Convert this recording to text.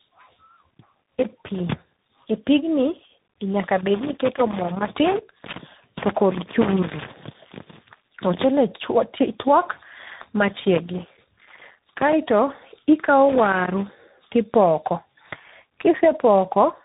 e pii e pigni nyaka bed ni iketo moo matin to kod chumbi. to ochele chi twak machiegi. Kaeto ikawo waru tipoko kisepoko